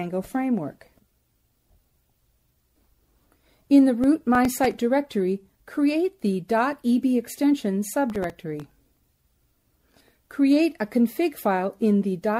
Django framework. In the root MySite directory, create the .eb extension subdirectory. Create a config file in the